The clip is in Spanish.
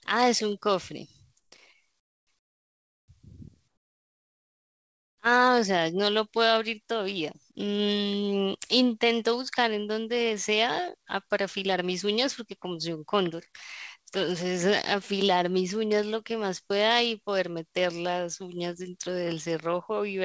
Ah, es un cofre. Ah, o sea, no lo puedo abrir todavía. Mm, intento buscar en donde sea ah, para afilar mis uñas porque como soy un cóndor, entonces a- afilar mis uñas lo que más pueda y poder meter las uñas dentro del cerrojo y